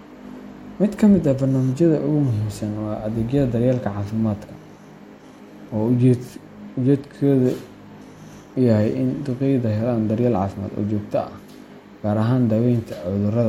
mid kamid ah barnamijyada ugu muhimsan wa adegyada daryelka cafiimaadka ujedkoodu yahaay iin duqeyda helaan daryeel cafimaad oo joogto ah gaar ahaan daweynta cuduurada